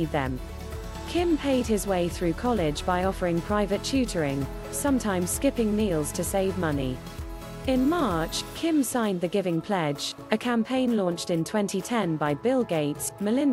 them. Kim paid his way through college by offering private tutoring, sometimes skipping meals to save money. In March, Kim signed the Giving Pledge, a campaign launched in 2010 by Bill Gates, Melinda